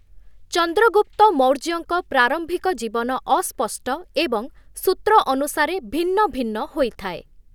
ଚନ୍ଦ୍ରଗୁପ୍ତ ମୌର୍ଯ୍ୟଙ୍କ ପ୍ରାରମ୍ଭିକ ଜୀବନ ଅସ୍ପଷ୍ଟ ଏବଂ ସୂତ୍ର ଅନୁସାରେ ଭିନ୍ନ ଭିନ୍ନ ହୋଇଥାଏ ।